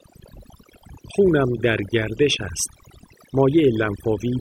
خونم در گردش است. مایع لنفاوی